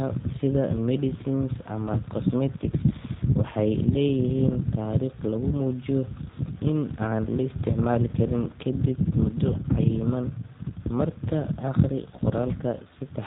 sida medicines ama cosmetics waxay leeyihiin taariikho lagu muujiyo in aan la isticmaalin kadib muddo cayiman, markaa akhri qoraalka si